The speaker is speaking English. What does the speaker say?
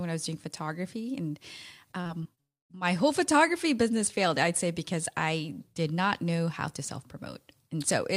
when I was doing photography, and um, my whole photography business failed, I'd say, because I did not know how to self promote. And so it